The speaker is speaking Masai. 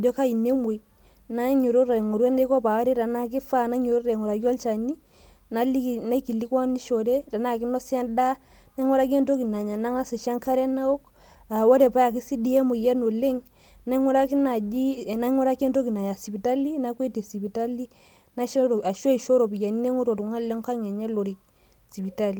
ajo kaji nemoi , nanyuototo ang'oru eniko pee aret tenaa kifaa naing'uraki olchani, nakilikuanishore tenaa kinosa edaa nang'uraki entoki nanya naisho enkare nawuok ore paa kisidiyie emoyian oleng' nang'uraki oltung'ani lengang' enye oya sipitali.